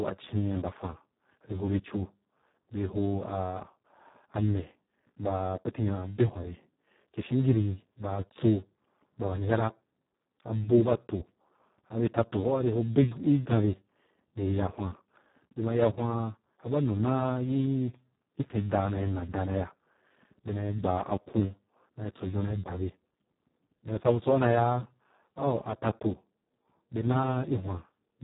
Be hobe co be ho ane ba pitrinya be hwan be kashingiri ba atso ba wani kata ba abo ba ato wa hunva be ho be gambe be ya hwan be ma ya hwan a ba wunu na gi fin da na nna da na ya be na gba akon na ba be bena tsa butsoa na yaa cul a tatoh be na gi hwan